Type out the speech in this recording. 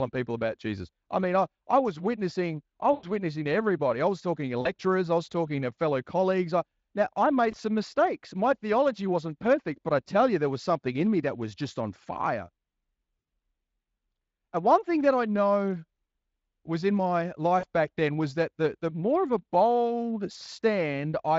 people about Jesus. I mean, I, I was witnessing, I witnessing to everybody. I was talking to lecturers, I was talking to fellow colleagues, I, now, I made some mistakes. My theology wasn't perfect, but I tell you, there was something in me that was just on fire. And one thing that I know was in my life back then was that the, the more of a bold stand I